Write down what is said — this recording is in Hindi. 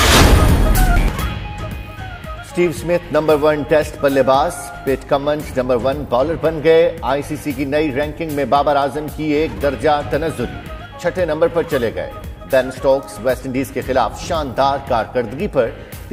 Steve Smith number one test बल्लेबाज Pat Cummins number one bowler बन गए आईसीसी की नई रैंकिंग में बाबर आजम की एक दर्जा तनजुल छठे नंबर पर चले गए बेन स्टोक्स वेस्ट इंडीज के खिलाफ शानदार कारकर्दगी पर